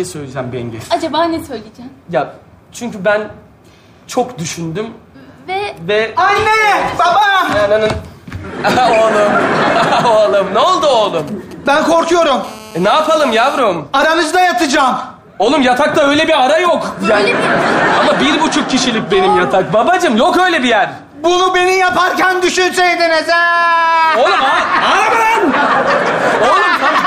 söyleyeceğim Bengi. Acaba ne söyleyeceğim? Ya çünkü ben çok düşündüm ve... Ve... Anne! Baba! Yani, oğlum, oğlum. Ne oldu oğlum? Ben korkuyorum. E, ne yapalım yavrum? Aranızda yatacağım. Oğlum yatakta öyle bir ara yok. Yani... Ama bir buçuk kişilik benim yatak. Babacım yok öyle bir yer. Bunu beni yaparken düşünseydiniz ha. Oğlum a- lan! Oğlum lan,